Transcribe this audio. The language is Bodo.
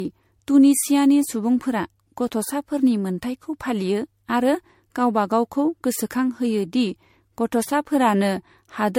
टुनीशियानि सुबुंफोरा गथ'साफोरनि मोनथायखौ फालियो आरो गावबागावखौ गोसोखां होयो दि गथ'साफोरानो हादोर